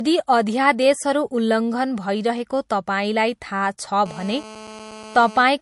यदि अध्यादेशहरू उल्लङ्घन भइरहेको तपाईँलाई थाहा छ भने तपाईँको